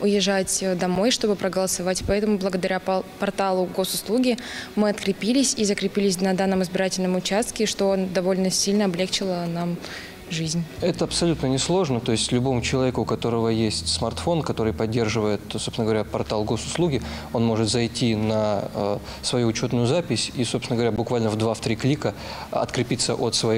уезжать домой, чтобы проголосовать. Поэтому благодаря порталу госуслуги мы открепились и закрепились на данном избирательном участке, что довольно сильно облегчило нам жизнь? Это абсолютно несложно. То есть любому человеку, у которого есть смартфон, который поддерживает, собственно говоря, портал госуслуги, он может зайти на э, свою учетную запись и, собственно говоря, буквально в 2-3 клика открепиться от своего